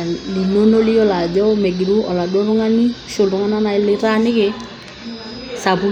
linono liyiolo aajo megiru oladuo tung'ani arashu iltung'anak naaji litaaniki sapukin